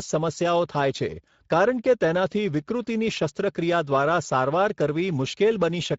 સમસ્યાઓ થાય છે, કારણ કે તેનાથી વિકૃતિની શસ્ત્રક્રિયા દ્વારા સારવાર કરવી મુશ્કેલ બની